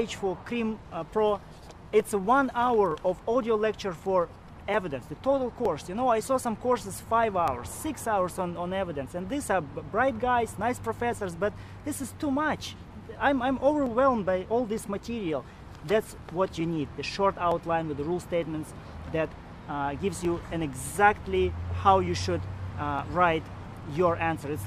for CRIM uh, Pro. It's one hour of audio lecture for evidence, the total course. You know, I saw some courses five hours, six hours on, on evidence, and these are bright guys, nice professors, but this is too much. I'm, I'm overwhelmed by all this material. That's what you need, the short outline with the rule statements that uh, gives you an exactly how you should uh, write your answer. It's